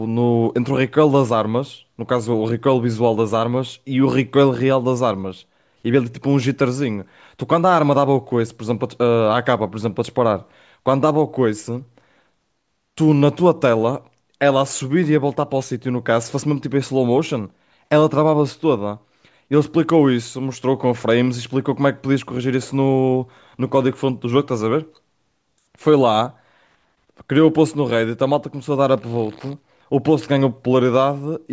no entre o recoil das armas, no caso o recoil visual das armas e o recoil real das armas. E havia ali tipo um jitterzinho. Tu quando a arma dava o coice, por exemplo, a, dis- ah, a capa, por exemplo, a disparar, quando dava o coice, tu na tua tela, ela a subir e a voltar para o sítio, no caso, se fosse mesmo tipo em slow motion, ela travava-se toda. Ele explicou isso, mostrou com frames e explicou como é que podias corrigir isso no, no código-fonte do jogo, estás a ver? Foi lá. Criou o post no Reddit, a malta começou a dar upvote, o post ganhou popularidade